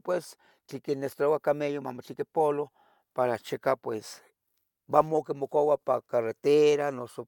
pues, tlen quinecesitaroua cameyoh amo tlen maquipoloh para chercar pues mamo mocoua para carretera